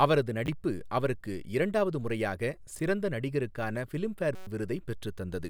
அவரது நடிப்பு அவருக்கு இரண்டாவது முறையாக சிறந்த நடிகருக்கான ஃபிலிம்பேர் விருதை பெற்றுத்தந்தது.